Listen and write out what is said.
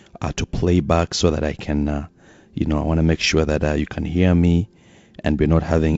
uh, to play back so that I can, uh, you know, I want to make sure that uh, you can hear me and we're not having